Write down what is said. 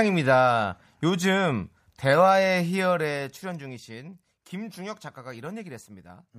남창입니다. 요즘 대화의 희열에 출연 중이신 김중혁 작가가 이런 얘기를 했습니다.